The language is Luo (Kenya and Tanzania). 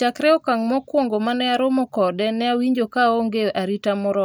chakre okang' mokwongo mane aromo kode ne awinjo ka aonge arita moromo